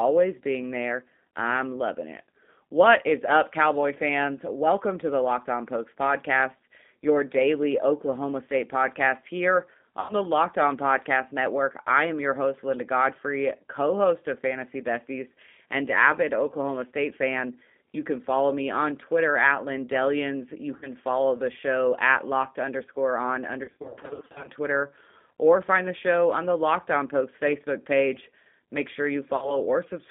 always being there. I'm loving it. What is up, Cowboy fans? Welcome to the Locked On Pokes podcast, your daily Oklahoma State podcast here on the Locked On Podcast Network. I am your host, Linda Godfrey, co host of Fantasy Besties and avid Oklahoma State fan. You can follow me on Twitter at Lindellians. You can follow the show at locked underscore on underscore pokes on Twitter or find the show on the Locked On Pokes Facebook page. Make sure you follow or